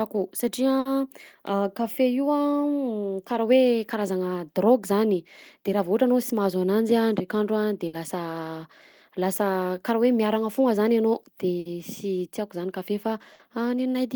tiàko satria kafe io a karaha hoe karazagna drogue zany e de raha vao ohatra anao sy mahazo ananjy draika andro a de lasa lasa karaha hoe miarana foagna zany enao de sy tiàko zany kafe fa ninahy